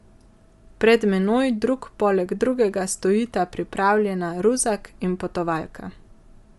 Pred menoj drug poleg drugega stojita pripravljena ruzak in potovalka.